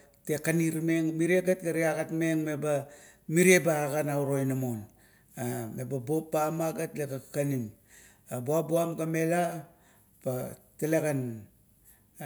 tekenireng ire gat la teagat meng meba mire ba aga nauro inamon. A meba bopma ga leba kakanim, buabum gamela pa talegan, a